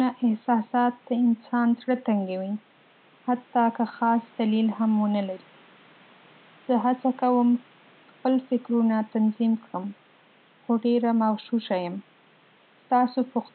احساسات د انسان زړه تنګوي، حتی که خاص دلیل هم ونه لري. زه هڅه کوم خپل فکرونه تنظیم کړم، خو ډېره مغشوشه یم. ستاسو پوښتنه